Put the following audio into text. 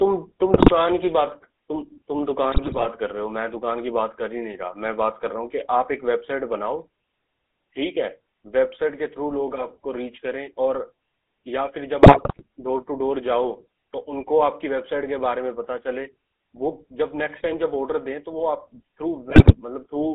तुम तुम दुकान की बात तुम तुम दुकान की बात कर रहे हो मैं दुकान की बात कर ही नहीं रहा मैं बात कर रहा हूँ कि आप एक वेबसाइट बनाओ ठीक है वेबसाइट के थ्रू लोग आपको रीच करें और या फिर जब आप डोर टू डोर जाओ तो उनको आपकी वेबसाइट के बारे में पता चले वो जब नेक्स्ट टाइम जब ऑर्डर दें तो वो आप थ्रू वेब मतलब थ्रू